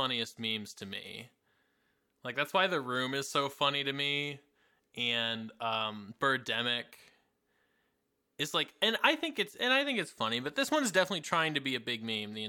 funniest memes to me. Like that's why The Room is so funny to me and um Birdemic is like and I think it's and I think it's funny, but this one's definitely trying to be a big meme the